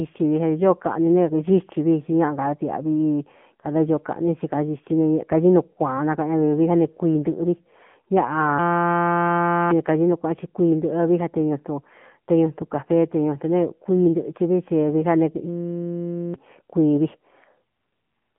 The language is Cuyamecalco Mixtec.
xitsi vi añóo kaꞌni ne xíthi vii i ñaꞌa ga diꞌvi i kāda iñ kaꞌní xi kaiti ne ñkañí nu kuāan nakaꞌan ña viv vi já ne kuii ntɨꞌɨvi ñaꞌa kañí nu kuaꞌan i kuii ntɨꞌɨ vií ja te ñutun te ñutun kāfeé te ñuto ne kuíi ntɨchɨ vií xvií já ne kuiī vi.